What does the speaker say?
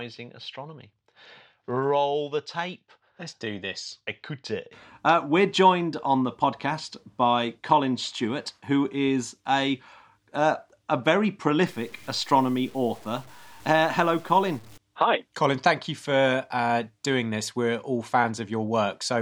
astronomy. Roll the tape. Let's do this. Écoutez. Uh, we're joined on the podcast by Colin Stuart, who is a uh, a very prolific astronomy author. Uh, hello, Colin. Hi. Colin, thank you for uh, doing this. We're all fans of your work. So